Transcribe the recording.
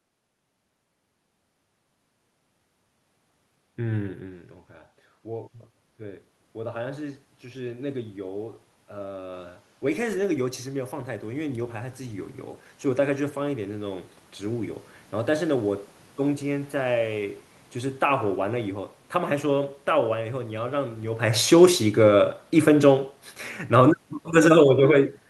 嗯嗯，OK，我对我的好像是就是那个油，呃，我一开始那个油其实没有放太多，因为牛排它自己有油，所以我大概就放一点那种植物油。然后，但是呢，我中间在就是大火完了以后，他们还说大火完了以后你要让牛排休息个一分钟，然后那那时候我就会。